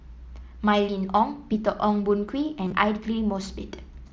Mylene Ong Peter Ong Boon Kwee and Aidli Mosbit